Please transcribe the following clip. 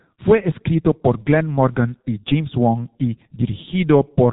Fue escrito por Glen Morgan y James Wong y dirigido por